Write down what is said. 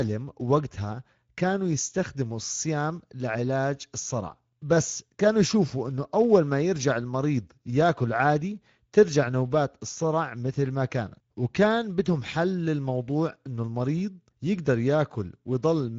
عالم وقتها كانوا يستخدموا الصيام لعلاج الصرع بس كانوا يشوفوا أنه أول ما يرجع المريض يأكل عادي ترجع نوبات الصرع مثل ما كانت وكان بدهم حل للموضوع أنه المريض يقدر ياكل ويضل